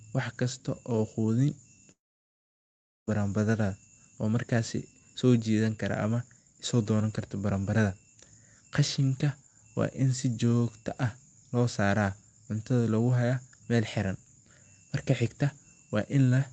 wax kasta oo qudin baranbarada, markaasi aay soo doonan karto, marka xigta waa in